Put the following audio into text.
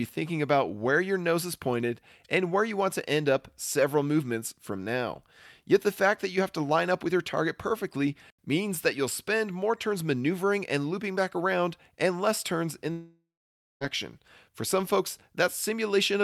thinking about where your nose is pointed and where you want to end up several movements from now. Yet the fact that you have to line up with your target perfectly means that you'll spend more turns maneuvering and looping back around and less turns in action. For some folks, that simulation